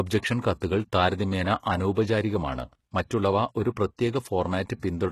objection കത്തുകൾ താരതമ്യേന അനൗപചാരികമാണ്, മറ്റുള്ളവ ഒരു പ്രത്യേക ഫോർമാറ്റ്